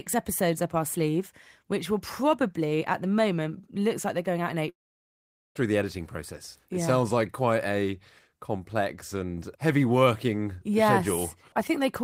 episodes up our sleeve, which will probably, at the moment, looks like they're going out in April. through the editing process. It sounds like quite a complex and heavy working yes. schedule. I think they call